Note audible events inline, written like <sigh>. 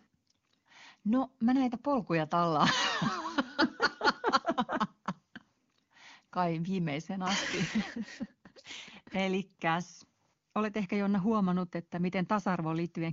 No, mä näitä polkuja tallaan. <laughs> Kai viimeisen asti. <laughs> Elikkäs Olet ehkä Jonna huomannut, että miten tasa-arvoon liittyvien